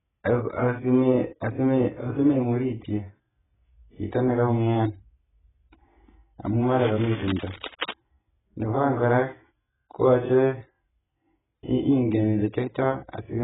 ak asime asime asimemurityi chito nekaumian amun mara komii simdo nebo oeng kora kooche ingen elekioito